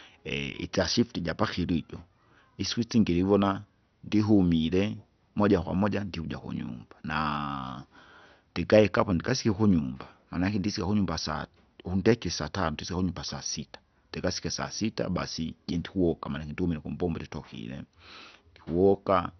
itsashifti japakilo ijo. Isiku isingi livona, ndihumile, moja kwa moja nduja kunyumb, naa- ndingaikavo ndingasike kunyumba, manake ndisika kunyumba saa undekie satato ndise kunyumba sasita. Ndikasike sasita basi jindukuwoka mara kindumile kumbombo litikire m ndikuwoka